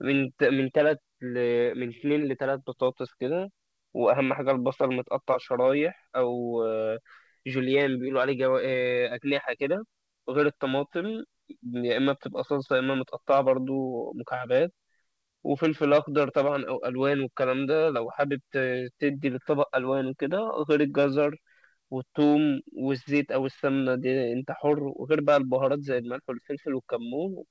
من ت... من تلات ل... من اتنين لتلات بطاطس كده وأهم حاجة البصل متقطع شرايح أو آه، جوليان بيقولوا عليه جو... آه، أجنحة كده غير الطماطم يا إما بتبقى صلصة يا إما متقطعة برضو مكعبات وفلفل اخضر طبعا او الوان والكلام ده لو حابب ت- تدي للطبق الوان وكده غير الجزر والثوم والزيت او السمنه دي انت حر وغير بقى البهارات زي الملح والفلفل والكمون